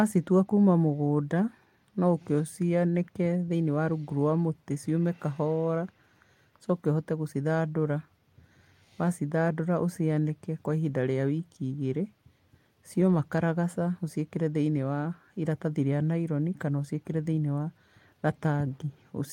wacituwa kuuma munguda nuu ukie ucianike thiine wa rungu rwa muti cii umee kahora ucoke uhote ngucithandura wa cithandura ucianike kwa ihinda ria wiki iigirii ciomaa karangaca uciikiree thiinie wa iratathi ria naironi kana uciekeri thiinie wa gatagi